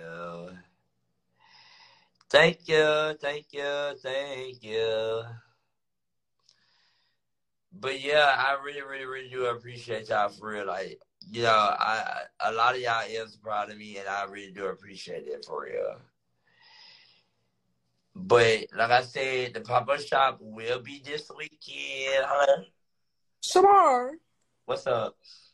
you. Thank you, thank you, thank you. But yeah, I really, really, really do appreciate y'all for real. Like, you know, I a lot of y'all is proud of me, and I really do appreciate it for real. But like I said, the pop up shop will be this weekend, huh? Shamar, what's up?